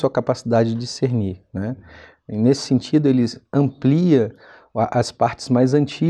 sua capacidade de discernir. Né? E nesse sentido, ele amplia as partes mais